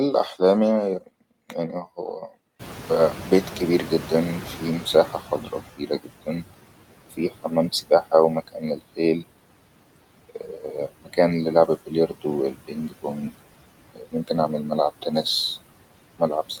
احلامي يعني هو بي-بيت كبير جدن فيه مساحة خضرة كبيرة جدا فيه حمام سباحة ومكان للخيل مكان للعب باليردو البنج بونج ممكن عمل ملعب تنس وملعب